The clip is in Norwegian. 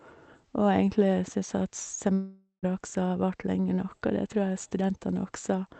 Og egentlig syns jeg at s semesteret også har vart lenge nok, og det tror jeg studentene også